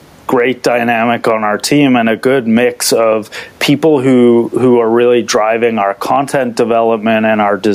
great dynamic on our team and a good mix of people who who are really driving our content development and our